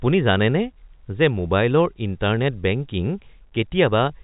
আপুনি জানেনে যে মোবাইলৰ ইণ্টাৰনেট বেংকিং কেতিয়াবা